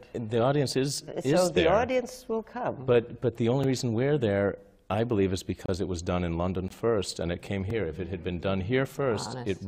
it. The audience is, so is there. So the audience will come. But, but the only reason we're there, I believe, is because it was done in London first and it came here. If it had been done here first, Honest. it